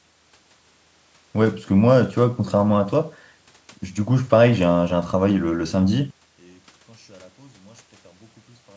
Ouais, parce que moi, tu vois, contrairement à toi, je- du coup, je- pareil, j'ai un, j'ai un travail le, le samedi, et quand je suis à la pause, moi, je préfère beaucoup plus parler